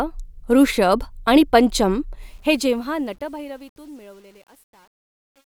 ऋषभ आणि पंचम हे जेव्हा नटभैरवीतून मिळवलेले असतात तेव्हा